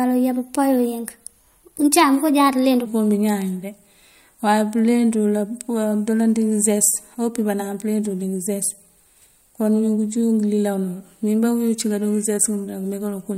owuya pëëmpáyo ink. Uncáam jáaţ ulenţ kom iñaan unk dee uwaye pëlenţëwul adëlënd di ngëë zesëtë. O píibënan pëlenţëwul di ngëë zesëtë. ënkë cíiwun pëlilaŋ ngul. Mëënwin ba wuţi di ngëë zesëtë umee kaloŋ